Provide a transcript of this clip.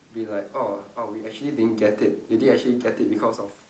be like oh oh we actually didn't get it we didn't actually get it because of